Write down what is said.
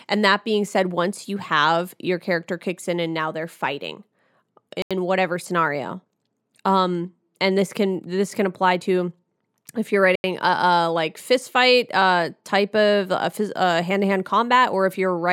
And that being said, once you have your character kicks in and now they're fighting in whatever scenario, um, and this can this can apply to if you're writing a, a like fist fight uh, type of hand-to-hand combat or if you're